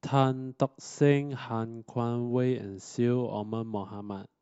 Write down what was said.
Tan Tock Seng Han Guangwei and Syed Omar Mohamed